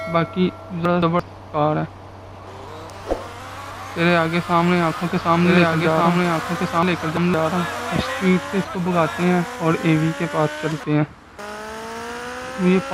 बाकी ज़बरदस्त कार है तेरे आगे सामने आंखों के सामने लेकर जा रहा हूँ स्पीड से इसको भगाते हैं और एवी के पास चलते हैं ये